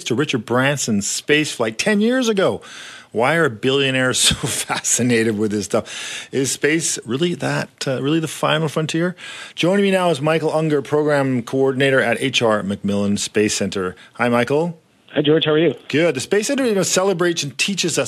to Richard Branson's spaceflight 10 years ago. Why are billionaires so fascinated with this stuff? Is space really that, uh, really the final frontier? Joining me now is Michael Unger, Program Coordinator at HR MacMillan Space Center. Hi, Michael. Hi, George. How are you? Good. The Space Center you know, celebrates and teaches us